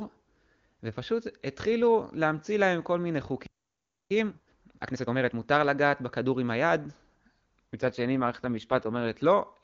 ופשוט התחילו להמציא להם כל מיני חוקים. הכנסת אומרת, מותר לגעת בכדור עם היד, מצד שני מערכת המשפט אומרת, לא,